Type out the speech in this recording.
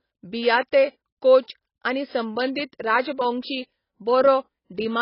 बियाते, कोच, आनी संबंदीत राजबोंगशी, बोरो,